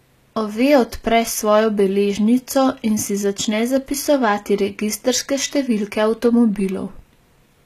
Ove odpre svojo beležnico in si začne zapisovati registrske številke avtomobilov.